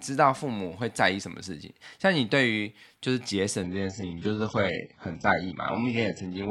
知道父母会在意什么事情。像你对于就是节省这件事情，就是会很在意嘛。我们以前也曾经